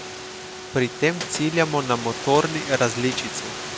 Pri tem ciljamo na motorni različici.